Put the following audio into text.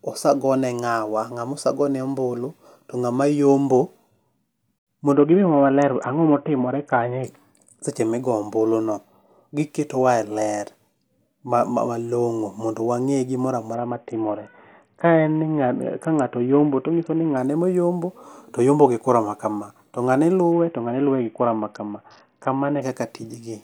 osagone nga'wa to ngawa osegone ombulu to nga'ma yombo, mondo gimiwa e ler ni to ango'ma otimore kanyo e seche ma i goyo ombuluno, giketowa e ler malongo mondo wange gimoro amora matimore, ka en ni nga'to oyombo to onyiso ni ngane moyombo to oyombo gi kura makama to ngane luwe to luwe gi kura makama kamae kaka tijgi